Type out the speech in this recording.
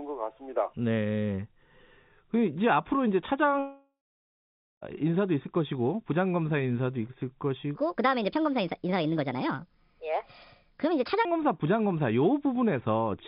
것 같습니다. 네. 그 이제 앞으로 이제 차장 인사도 있을 것이고 부장 검사 인사도 있을 것이고 그 다음에 이제 평검사 인사 인사가 있는 거잖아요. 예. 그러면 이제 차장 검사, 부장 검사 요 부분에서